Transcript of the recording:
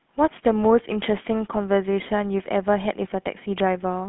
what's the most interesting conversation you ever had with a taxi driver